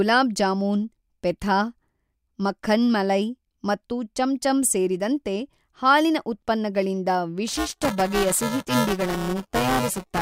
ಗುಲಾಬ್ ಜಾಮೂನ್, ಪೆಥಾ, ಮಖನ್ ಮಲೈ ಮತ್ತು ಚಮ್‌ಚಮ್‌ ಸೇರಿದಂತೆ ಹಾಲಿನ ಉತ್ಪನ್ನಗಳಿಂದ ವಿಶಿಷ್ಟ ಬಗೆಯ ಸಿಹಿತಿಂಡಿಗಳನ್ನು ತಯಾರಿಸುತ್ತಾರೆ.